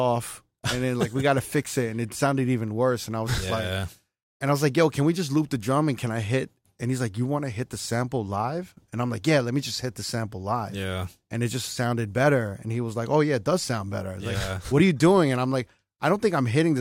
off and then like we got to fix it, and it sounded even worse. And I was just yeah. like, and I was like, yo, can we just loop the drum and can I hit? And he's like, you want to hit the sample live? And I'm like, yeah, let me just hit the sample live. Yeah. And it just sounded better. And he was like, oh yeah, it does sound better. Yeah. Like, what are you doing? And I'm like, I don't think I'm hitting the